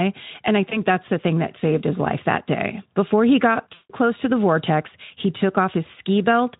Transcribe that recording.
and I think that's the thing that saved his life that day. Before he got close to the vortex, he took off his ski belt